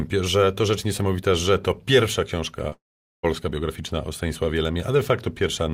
że to rzecz niesamowita, że to pierwsza książka polska biograficzna o Stanisławie Lemie, a de facto pierwsza